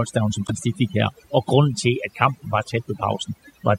touchdown, som Texans de fik her. Og grunden til, at kampen var tæt ved pausen, var